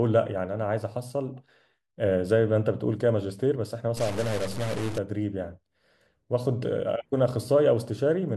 بقول لا يعني انا عايز احصل آه، زي ما انت بتقول كده ماجستير بس احنا مثلا عندنا هيبقى اسمها ايه تدريب يعني واخد اكون اخصائي او استشاري من